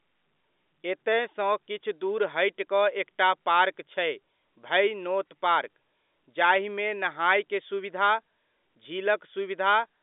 एतय सँ किछु दूर हटि कऽ एकटा पार्क छै भै नोत पार्क, जाहिमे नहायके सुविधा, झीलक सुविधा